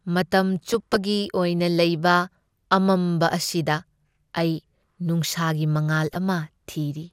ꯃꯇꯝ ꯆꯨꯞꯄꯒꯤ ꯑꯣꯏꯅ ꯂꯩꯕ ꯑꯃꯝꯕ ꯑꯁꯤꯗ ꯑꯩ ꯅꯨꯡꯁꯥꯒꯤ ꯃꯉꯥꯜ ꯑꯃ ꯊꯤꯔꯤ꯫